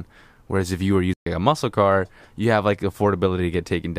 Whereas if you were using a muscle car, you have like affordability to get taken